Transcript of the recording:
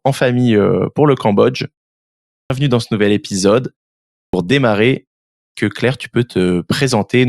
en famille euh, pour le Cambodge. Bienvenue dans ce nouvel épisode. pour démarrer, que Claire, tu peux te présenter,